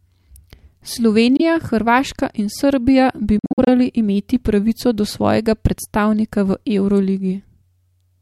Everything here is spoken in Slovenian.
Slovenija, Hrvaška in Srbija bi morali imeti pravico do svojega predstavnika v evroligi.